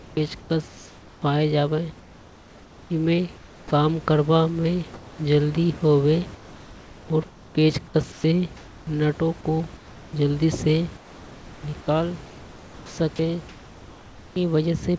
पेचकस पाया जावे। एमे काम करबा में जल्दी होवे। और पेचकस से नटो को जल्दी निकाल सके। ई वजह से